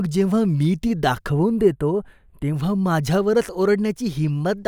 मग जेव्हा मी ती दाखवून देतो तेव्हा माझ्यावरच ओरडण्याची हिंमत